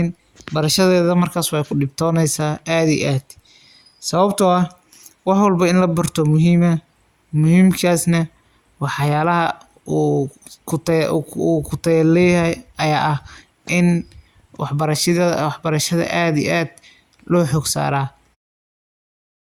barashadeda markas wad kudibtoneysa aad iyo aad, sawabto ah, wax walba in labarto muxiim ah, muxiimkas nah wax yalaxa u kutaya leyaxay ay ah i wax barashada aad iyo aad loxoog saraa, danka bulshada